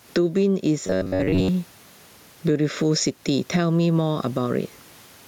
Dublin is a very beautiful city tell me more about it